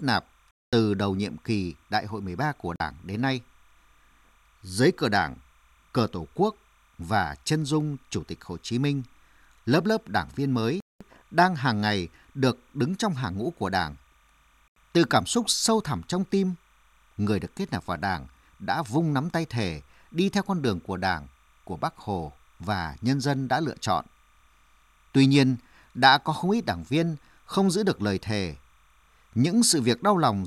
nạp từ đầu nhiệm kỳ Đại hội 13 của Đảng đến nay. giấy cờ Đảng, cờ Tổ quốc và chân dung Chủ tịch Hồ Chí Minh, lớp lớp đảng viên mới đang hàng ngày được đứng trong hàng ngũ của Đảng từ cảm xúc sâu thẳm trong tim, người được kết nạp vào Đảng đã vung nắm tay thề đi theo con đường của Đảng, của Bác Hồ và nhân dân đã lựa chọn. Tuy nhiên, đã có không ít đảng viên không giữ được lời thề. Những sự việc đau lòng